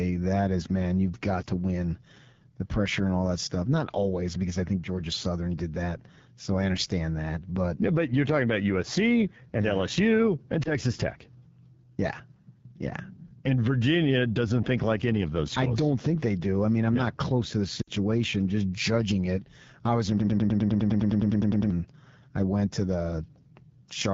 that is man, you've got to win. The pressure and all that stuff. Not always, because I think Georgia Southern did that, so I understand that. But yeah, but you're talking about USC and yeah. LSU and Texas Tech. Yeah, yeah. And Virginia doesn't think like any of those schools. I don't think they do. I mean, I'm yeah. not close to the situation, just judging it. I was and I went to the